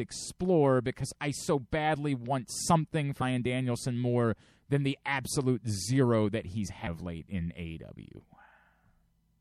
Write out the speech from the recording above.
explore because I so badly want something for Bryan Danielson more than the absolute zero that he's had of late in AEW